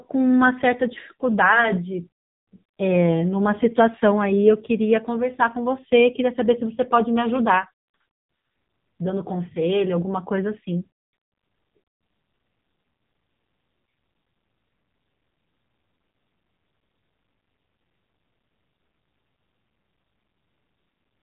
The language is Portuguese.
com uma certa dificuldade, é, numa situação aí. Eu queria conversar com você, queria saber se você pode me ajudar, dando conselho, alguma coisa assim.